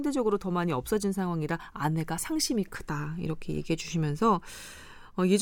상대적으로 더 많이 없어진 상황이라 아내가 상심이 크다 이렇게 얘기해 주시면서 어, 예전에